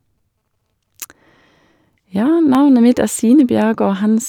Ja, navnet mitt er Sine Bjerregård Hanssen.